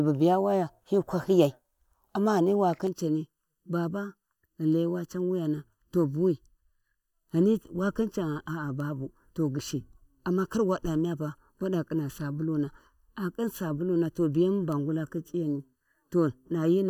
biya waya hi kwahi yai, amma ghai wathi cani baba ghi Layi wa can wuyana to buwi ghani wa khin can gha aa to ghishi to amma kar wa da may pa wada kinna sabuluna, a ƙin sabuluna to biyan muun ba naha khin c'iyani mayina